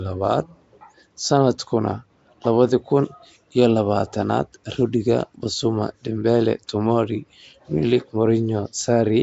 labad sanadka labada kun iyo labatanaad: Rudiger, Bissouma, Dembele, Tomori, Milik, Mourinho, Zaha,